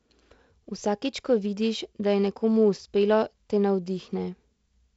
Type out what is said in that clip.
Vsakič ko vidiš, da je nekomu uspelo, te navdihne.